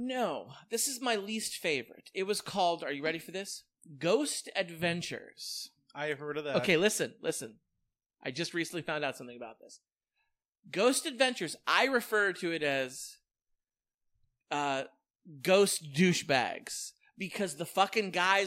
No, this is my least favorite. It was called. Are you ready for this? Ghost Adventures. I have heard of that. Okay, listen, listen. I just recently found out something about this. Ghost Adventures. I refer to it as uh, ghost douchebags because the fucking guys